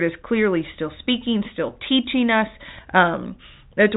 is clearly still speaking, still teaching us. Um, that's